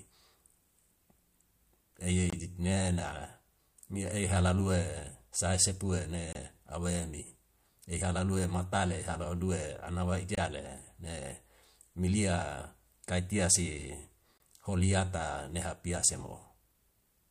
nena ni ei ha lalue sai sepu wene aweni eha lalui matale halo elu'e ana wa ijale ne milia kai tia si holi yata ne hapiase mo.